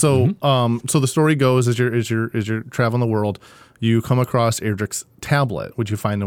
so, mm-hmm. um, so the story goes as you're as you're as you're traveling the world, you come across Erdrick's tablet, which you find in